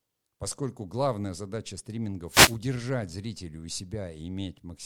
поскольку главная задача стримингов – удержать зрителей у себя и иметь